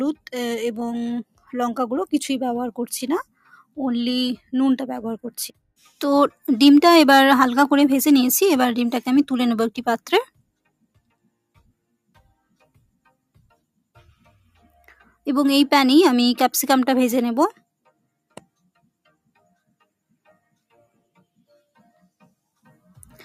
এবং লঙ্কাগুলো কিছুই ব্যবহার করছি না অনলি নুনটা ব্যবহার করছি তো ডিমটা এবার হালকা করে ভেজে নিয়েছি এবার ডিমটাকে আমি তুলে নেব একটি পাত্রে এবং এই প্যানেই আমি ক্যাপসিকামটা ভেজে নেবো